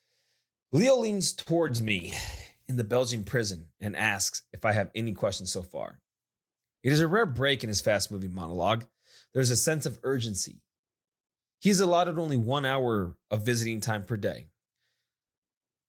Leo leans towards me in the Belgian prison and asks if I have any questions so far. It is a rare break in his fast moving monologue. There's a sense of urgency, He's allotted only one hour of visiting time per day.